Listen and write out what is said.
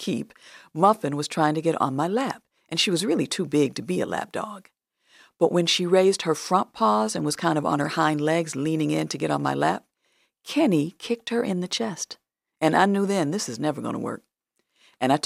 keep, Muffin was trying to get on my lap, and she was really too big to be a lap dog. But when she raised her front paws and was kind of on her hind legs leaning in to get on my lap, Kenny kicked her in the chest. And I knew then this is never going to work. And I